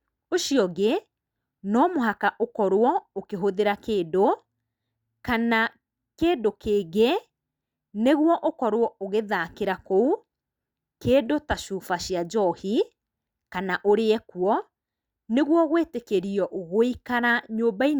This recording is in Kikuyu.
ucio ũngĩ no mũhaka ũkorwo ũkĩhuthĩra kĩndũ kana kĩndũ kĩngĩ nĩgũo ũkorwo ũgĩthakĩra kũũ kĩndũ ta cuba cia njohi kana ũrĩe kũũ nĩgwo gwitĩkĩrio gũikara nyũmba-inĩ